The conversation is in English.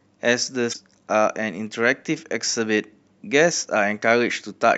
as the are an interactive exhibit guest are encouraged to touch